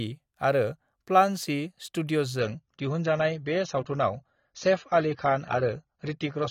आरो प्लान चि स्टुडियजजों दिहुनाजनाय बे सावथुनाव सेफ आलि खान आरो ऋतिक